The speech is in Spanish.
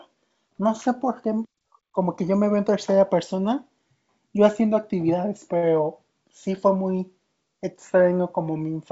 no sé por qué, como que yo me veo en tercera persona, yo haciendo actividades, pero sí fue muy extraño como mi